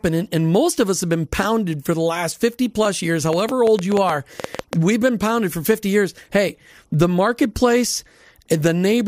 And, and most of us have been pounded for the last 50 plus years, however old you are, we've been pounded for 50 years. Hey, the marketplace, the